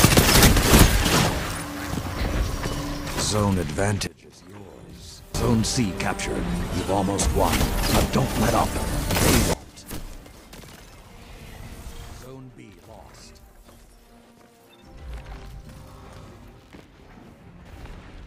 Zone advantage is yours. Zone C captured. You've almost won. But don't let up. They won't. Zone B lost.